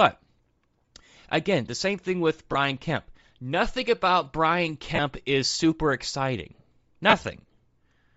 But again, the same thing with Brian Kemp. Nothing about Brian Kemp is super exciting. Nothing.